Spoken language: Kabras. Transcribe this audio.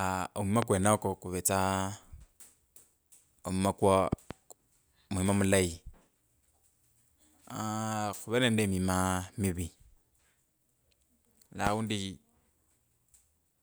omwima kwenoko kuvetsa omwima kwo mwima mulayi. khuvere nende emima mivi. Aundi